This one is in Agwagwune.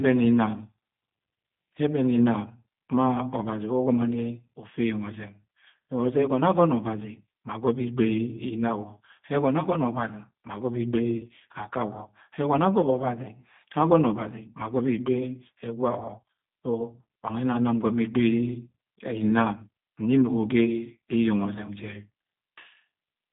ẹbẹnẹ inam, ẹbẹnẹ ma ọbazi wẹ ugomo ni ufu eyeng ọzeng because ẹgọnọ yẹ agọnọ ọbazi ma agọbọ igbei inawo. Egọnọ yẹ agọnọ ọbazi ma agọbọ igbei akawo. Egọnọ agọnọ obazi maagọbọ igbei ẹgwawọ. Wangẹ enani ngọmọ igbei inam nni nnugo ga eyeng ọzẹng jẹ